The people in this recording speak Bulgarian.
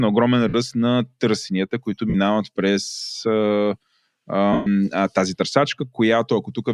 огромен ръст на търсенията, които минават през а, а, тази търсачка, която ако тук